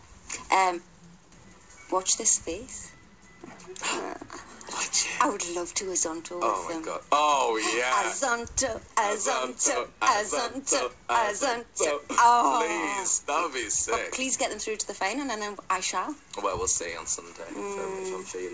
Neelam. Um, watch this face. Uh, Would you? I would love to Azonto Oh my god. Oh yeah. Azonto, Azonto, Azonto, Azonto. Oh. Please, that would be sick. Well, please get them through to the final and then I shall. Well, we'll see on Sunday if, if I'm hmm. feeling